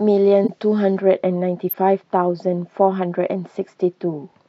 million two hundred and ninety five thousand four hundred and sixty two